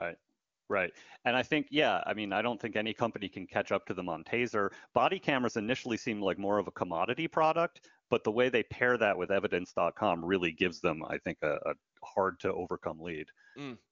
Right. Right. And I think, yeah, I mean, I don't think any company can catch up to them on Taser. Body cameras initially seem like more of a commodity product, but the way they pair that with evidence.com really gives them, I think, a, a hard to overcome lead. Mm.